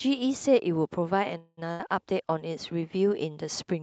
G E said it will provide another update on its review in the spring